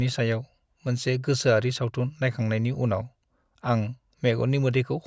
सायाव मोनसे गोसोआरि सावथुन नायखांनायनि उनाव आं मेगननि मोदैखौ